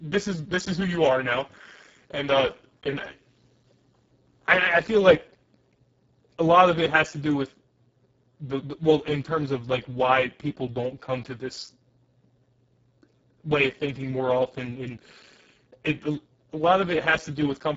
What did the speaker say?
this is this is who you are now and uh and i i feel like a lot of it has to do with the, the well in terms of like why people don't come to this way of thinking more often and it a lot of it has to do with